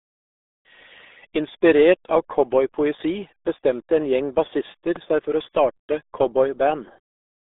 Inspirert av cowboypoesi bestemte en gjeng bassister seg for å starte cowboyband.